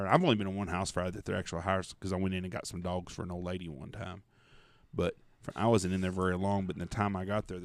I've only been in one house fire that their actual house because I went in and got some dogs for an old lady one time. But I wasn't in there very long, but in the time I got there, the